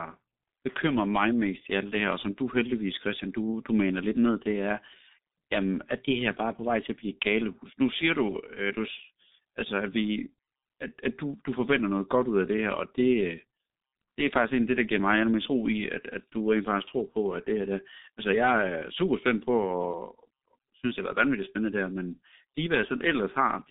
har bekymret mig mest i alt det her, og som du heldigvis, Christian, du, du mener lidt ned, det er, jamen, at det her bare er på vej til at blive et galehus. Nu siger du, øh, du altså, at vi, at, at du, du forventer noget godt ud af det her, og det, det er faktisk en af det, der giver mig allermest ro i, at, at du rent faktisk tror på, at det her der. Altså, jeg er super spændt på, og synes, det har været vanvittigt spændende der, men lige hvad jeg sådan ellers har,